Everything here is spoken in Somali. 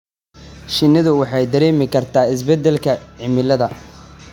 Shinnidu waxay dareemi kartaa isbeddelka cimilada.